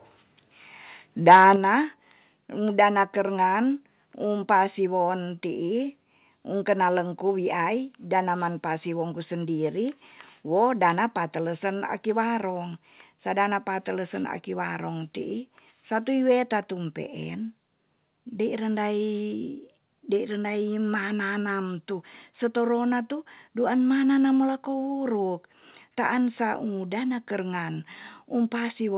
Dana ung dana kerngan um pa siwon tii ung kena lengku wiai dana man pasi wongku sendiri wo dana pa telesen aki warong sa dana pa telesen aki warong tii sa tui weta tum peeen dei rendai. dei rendai ma nanam tu se torona tu duan ma nana meleko wuruk taan sau dana kerengan umpa siwon